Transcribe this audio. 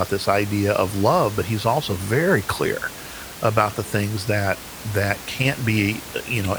this idea of love, but he's also very clear about the things that that can't be you know